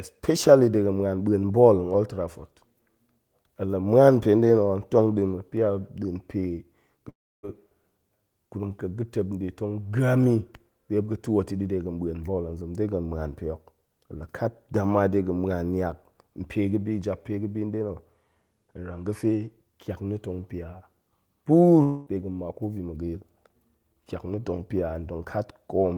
Especially de ga̱n ma̱an ɓa̱en ball nold trafford, hen la ma̱an pe nɗe na̱ ho tong ni muop ni a nɗin pe ga̱ gurum ƙek ga̱ tep ɗe tong gam i ɗe muop ga̱ twoot i de ga̱n ma̱en ba̱ll, hen zem de ga̱n ma̱an pe hok, la kat dama de ga̱n ma̱an niak npe ga̱bi jap pe ga̱bi pa na̱, hen rang ga̱ pe ƙiak na̱ tong pia puur de ga̱n ma ko bi ma̱ ga̱ yil, ƙiak na̱ tong pia, tong kat koom